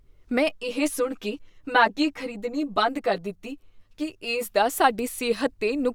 ਮੈਂ ਇਹ ਸੁਣ ਕੇ ਮੈਗੀ ਖ਼ਰੀਦਣੀ ਬੰਦ ਕਰ ਦਿੱਤੀ ਕੀ ਇਸ ਦਾ ਸਾਡੀ ਸਿਹਤ 'ਤੇ